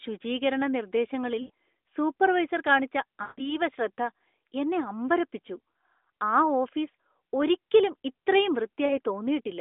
ശുചീകരണ നിർദ്ദേശങ്ങളിൽ സൂപ്പർവൈസർ കാണിച്ച ശ്രദ്ധ എന്നെ അമ്പരപ്പിച്ചു. ആ ഓഫീസ് ഒരിക്കലും ഇത്രയും വൃത്തിയായി തോന്നിയിട്ടില്ല!.